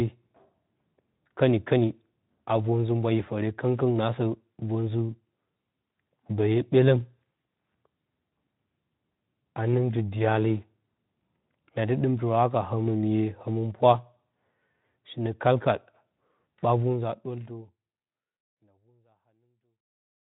kəni-kəni, a vor zɨ mbwayi fəre kəng-kəng naasə fəre ɓyelong vər zɨ bəye ɓyeləng ha-ningtɨ dyale, mya dɨ ɗɨmtɨrə a haka həmɨmiye həmɨnpwa sɨnə kal-kal ɓa vu nza ɗwoltə nda vu nza ha-nɨngtə,